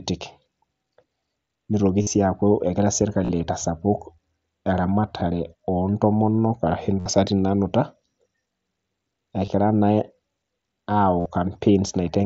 Neitoki sii aaku egira serkali aitasapuk eramatare oontomonok arashu intasati naanuta egira naa aau campaigns